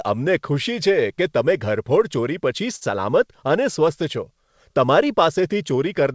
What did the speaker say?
અમને ખુશી છે કે તમે ઘરફોડ ચોરી પછી સલામત અને સ્વસ્થ છો. તમારી પાસેથી ચોરી